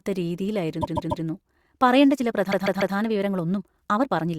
രീതിയിലായിരുന്നു, പറയണ്ട ചില പ്രധാന വിവരങ്ങളൊന്നും അവർ പറഞ്ഞില്ല.